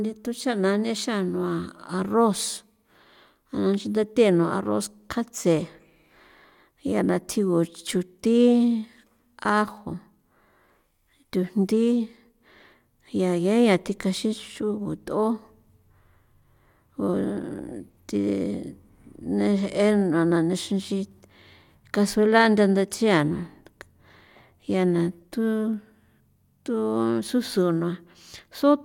ndithu chana nexa nua arroz a na xinda thenua arroz katse jia nda thigu chuthi ajo thujndhi ya yeña thilca xi xo ndo thi ne je'e na na xinxin kazuela nda ndachiana yana tu tususu nua so